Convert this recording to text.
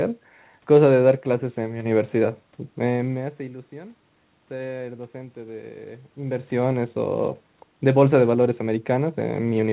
cosa de dar clases en mi universidad. Eh, me hace ilusión ser docente de inversiones o de bolsa de valores americanas en mi